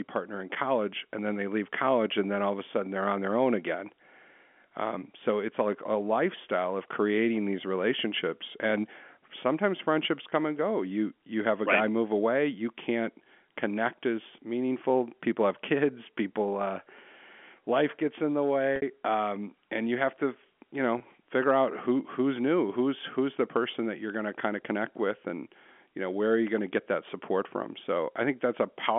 partner in college, and then they leave college, and then all of a sudden they're on their own again. Um, so it's like a lifestyle of creating these relationships, and sometimes friendships come and go. You you have a right. guy move away, you can't connect is meaningful. People have kids. People uh, life gets in the way, um, and you have to you know figure out who who's new, who's who's the person that you're going to kind of connect with, and you know where are you going to get that support from. So I think that's a